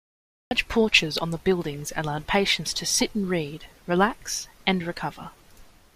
Large porches on the buildings allowed patients to sit and read, relax, and recover.